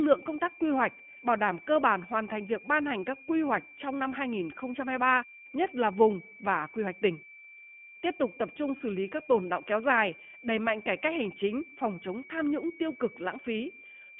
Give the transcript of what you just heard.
lượng công tác quy hoạch, bảo đảm cơ bản hoàn thành việc ban hành các quy hoạch trong năm 2023, nhất là vùng và quy hoạch tỉnh. Tiếp tục tập trung xử lý các tồn động kéo dài, đẩy mạnh cải cách hành chính, phòng chống tham nhũng tiêu cực lãng phí,